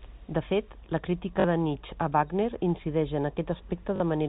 De fet, la crítica de Nietzsche a Wagner incideix en aquest aspecte de manera